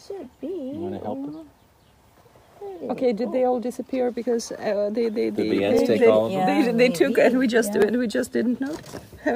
Should be. You want to help them? Okay, did they all disappear because uh, they they they, the they, they, yeah, they, they took and we just yeah. and we just didn't notice,